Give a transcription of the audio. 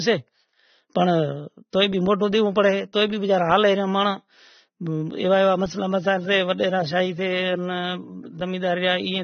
سے پڑن تو بھی موڈو دیووں پڑے ھے توے بھی بیچارا ھال اے ماڑاں ایوا ایوا مسئلہ مسائل سے وڈیراں شاھی سے ان زمیندار ویا ایئے